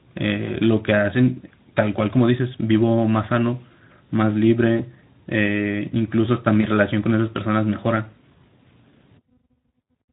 eh, lo que hacen. Tal cual como dices, vivo más sano, más libre, eh, incluso hasta mi relación con esas personas mejora.